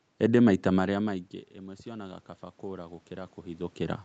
ĩndĩ maita marĩa maingĩ ĩmwe cionaga kaba kũũra gũkĩra kũhithũkĩra.